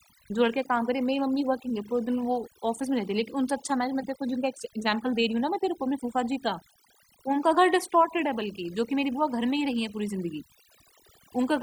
जो लड़के काम करे मेरी मम्मी वर्किंग है पूरे दिन वो ऑफिस में रहती है लेकिन उनसे अच्छा मैनेज मैं तेरे को जिनका एग्जाम्पल दे रही हूँ ना मैं तेरे को अपने फूफा जी का उनका घर डिस्टॉर्टेड है बल्कि जो कि मेरी बुआ घर में ही रही है पूरी जिंदगी उनका